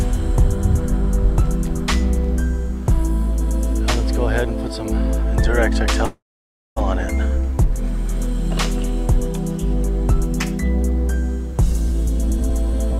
Now let's go ahead and put some Endure XXL on it.